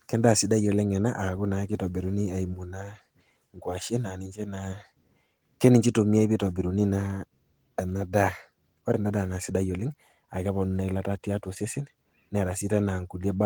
Ke endaa sidai oleng' ena aaku keitobiruni eimu naa inkwashen, naa ninche naa keninche eitummiayai naa ena daa. Ore ena daa naa sidai oleng', a,u keponuu naa eilata tiatua osesen, neata sii teena ikulie